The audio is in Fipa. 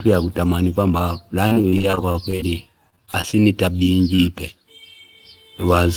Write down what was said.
yakutamani kwamba fulani wiya kwakweli asi nitabia injipe, wazipa